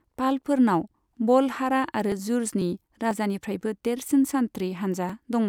पालफोरनाव बलहारा आरो जुर्जनि राजानिफ्रायबो देरसिन सान्थ्रि हानजा दंमोन।